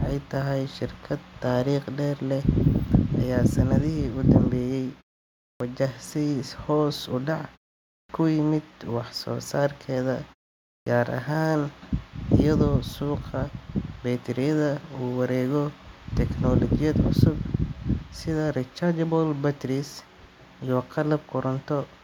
ay tahay shirkad taariikh dheer leh, ayaa sanadihii u danbeeyay wajahaysay hoos u dhac ku yimid wax soo saarkeeda, gaar ahaan iyadoo suuqa baytariyada uu u wareegayo teknoolajiyad cusub sida rechargeable batteries iyo qalab koronto.